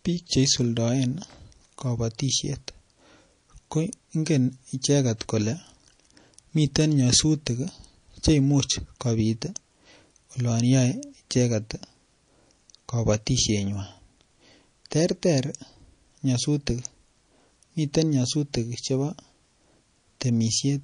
bik Che isuldoen kabatisiet ko ingen icheget kole miten nyasutik Che Imuch kobit olon yoe icheget kabatisienywan terter nyosutik miten nyasutik chebo temisiet